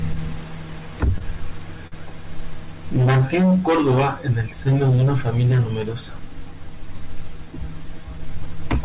Nació en Córdoba en el seno de una familia numerosa.